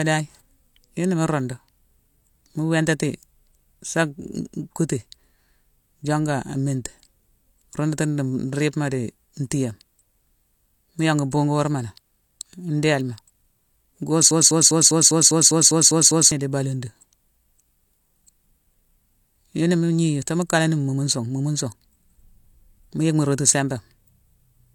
yuna mu rundu, mu wintati yi, sa kutu yi, jonga a minti; rundutune di nriibma di ntiyéma. Mu yongu bungu wurma nangh, ndéélma, gusu. idi baludi. Yune ni mu gni yi, mu kalani mumu nsungh-mumu nsungh, mu yick mu rotu simbama.